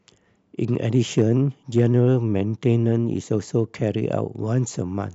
in addition general maintenance is also carry out once a month